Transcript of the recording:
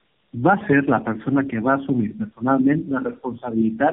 Va ser la persona que va assumir personalment la responsabilitat